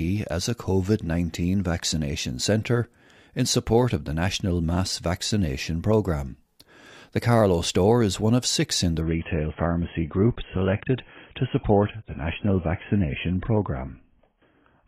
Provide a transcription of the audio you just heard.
as a COVID 19 vaccination centre in support of the National Mass Vaccination Programme. The Carlow store is one of six in the retail pharmacy group selected to support the National Vaccination Programme.